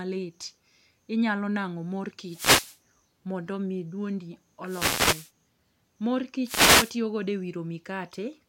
malit. Inyalo nang'o mor kich mondo omi dwondi olosre. Mor kich watiyo godo e wiro mkate